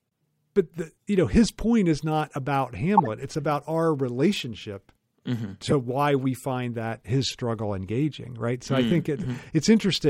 but the, you know his point is not about hamlet it's about our relationship mm-hmm. to why we find that his struggle engaging right so mm-hmm. i think mm, it mm-hmm. it's interesting